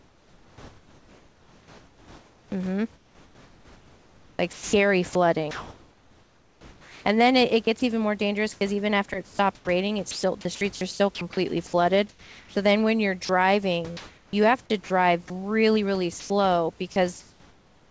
hmm Like scary flooding. And then it, it gets even more dangerous because even after it stopped raining, it's still the streets are still completely flooded. So then when you're driving, you have to drive really, really slow because